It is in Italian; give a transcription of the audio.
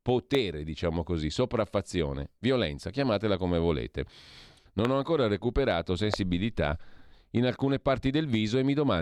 potere, diciamo così, sopraffazione, violenza, chiamatela come volete. Non ho ancora recuperato sensibilità in alcune parti del viso e mi domando